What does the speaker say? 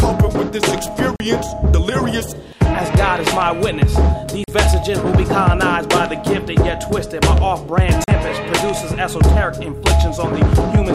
coping with this experience, delirious. As God is my witness, these vestiges will be colonized by the gifted yet twisted. My off brand tempest produces esoteric inflictions on the human